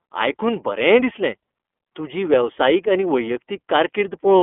आयकून बरें दिसलें. तुजी वेवसायीक आनी वैयक्तीक कारकीर्द पळोवन